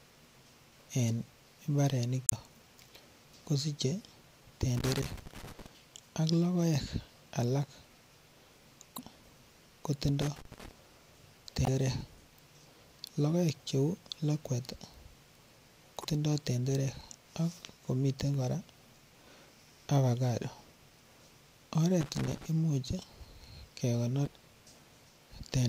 en mbarenik kyok kosiche tenderek ak logoek alak kotindoi tenderek logoek Cheu lakwet ko tindoi tenderek ak komiten avocado oret ne imuch kegonoren